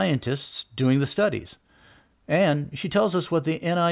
scientists doing the studies. And she tells us what the NIH